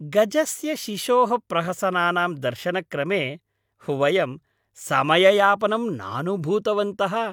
गजस्य शिशोः प्रहसनानां दर्शनक्रमे वयं समययापनं नानुभूतवन्तः।